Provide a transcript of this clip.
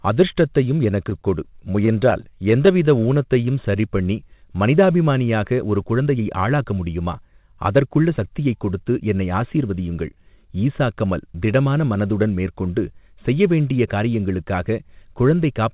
அதிர்ஷ்ட்டத்தையும் எனக்குக் கொடு முயன்றால் எந்த வித ஊனத்தையும் சரிபண்ணி மனிதாபிமானியாக ஒரு குழந்தையை ஆளாக்க முடியுமா அதர்க்குள்ள சக்தியைக்கொடுத்து என்னை ஆசீர்வதியுங்கள் ஈசா கமல் திடமான மனதுடன் மேற்க்கொண்டு செய்ய வேண்டிய காரியங்களுக்காக குழந்தை